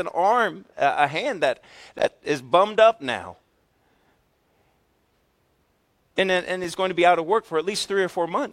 an arm, a hand that, that is bummed up now. And, and is going to be out of work for at least three or four months